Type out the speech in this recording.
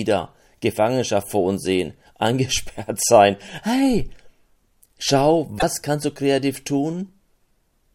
wieder Gefangenschaft vor uns sehen. Eingesperrt sein. Hey, schau, was kannst du kreativ tun,